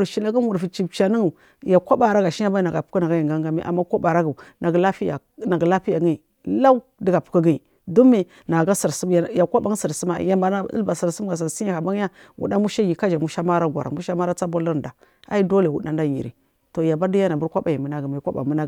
aragu ashena mmai nagu apuku ai ganga mai amma kwaba araumai nagu lapiya kalau gin lau domain nagu sirsumgin yau kwaba jan sirsumai yaumagudil ba sirsum ai gasi sinya abanya wuda masuama ara kwara arasabolrinda ai dole wudanda ayiri toh yau abar kwaba ia munagumai kwaba munagu